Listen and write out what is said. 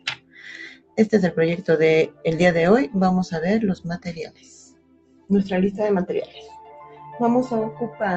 Este es el proyecto de día de hoy. Vamos a ver los materiales. Nuestra lista de materiales. Vamos a ocupar